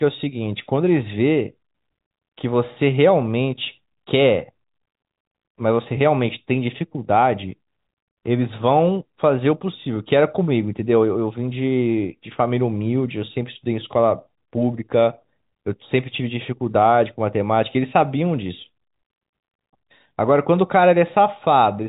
é o seguinte, quando eles vê que você realmente quer, mas você realmente tem dificuldade, eles vão fazer o possível, que era comigo, entendeu? Eu, eu vim de, de família humilde, eu sempre estudei em escola pública, eu sempre tive dificuldade com matemática, eles sabiam disso. Agora, quando o cara ele é safado, ele